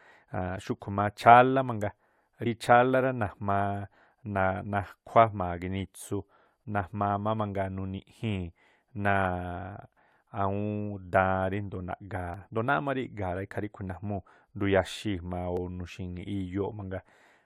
xúꞌkhu̱ má chálá mangaa chálá rá najmaa nakhuáá jma̱a ginitsu, najmaa má mangaa nuniꞌjíi̱n awúún daan ríndo̱o naꞌga̱a rá, ando̱o náá má rí iꞌga̱a̱ rá, ikhaa ríꞌkhui̱ najmúu̱ nduyaxii̱ jma̱a o̱ nuxi̱ŋi̱ꞌ iyoo mangaa,